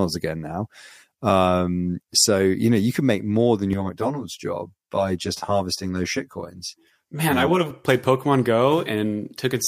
again now. Um, so you know you can make more than your McDonald's job by just harvesting those shit coins. Man, yeah. I would have played Pokemon Go and took